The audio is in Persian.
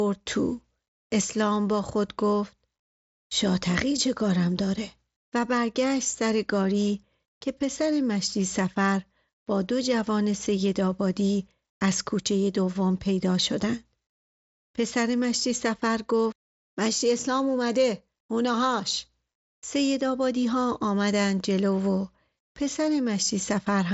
برد تو اسلام با خود گفت شاتقی چه کارم داره و برگشت سر گاری که پسر مشتی سفر با دو جوان سید از کوچه دوم پیدا شدند. پسر مشتی سفر گفت مشتی اسلام اومده اونهاش آبادی ها آمدن جلو و پسر مشتی سفر